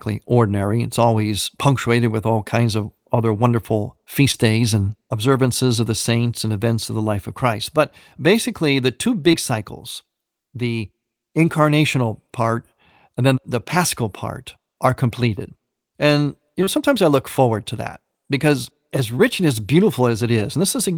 ordinary. It's always punctuated with all kinds of other wonderful feast days and observances of the saints and events of the life of Christ. But basically, the two big cycles, the incarnational part and then the paschal part, are completed. And, you know, sometimes I look forward to that because as rich and as beautiful as it is, and this is